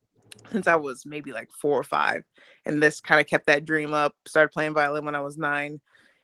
since I was maybe like four or five. And this kind of kept that dream up. Started playing violin when I was nine